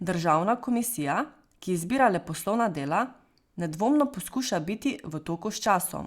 Državna komisija, ki izbira leposlovna dela, nedvomno poskuša biti v toku s časom.